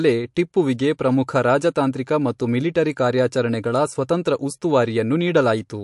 ಟಿಪ್ಪುವಿಗೆ ಪ್ರಮುಖ ರಾಜತಾಂತ್ರಿಕ ಮತ್ತು ಮಿಲಿಟರಿ ಕಾರ್ಯಾಚರಣೆಗಳ ಸ್ವತಂತ್ರ ಉಸ್ತುವಾರಿಯನ್ನು ನೀಡಲಾಯಿತು.